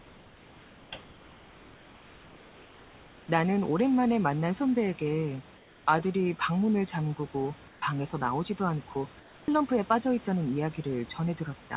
나는 오랜만에 만난 선배에게 아들이 방문을 잠그고 방에서 나오지도 않고 슬럼프에 빠져 있다는 이야기를 전해 들었다.